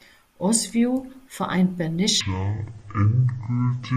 Oswiu vereint Bernicia endgültig